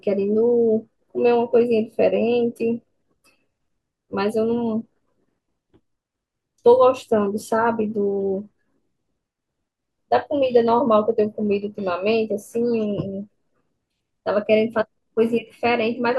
querendo comer uma coisinha diferente, mas eu não tô gostando, sabe, do, da comida normal que eu tenho comido ultimamente, assim. Tava querendo fazer uma coisinha diferente, mas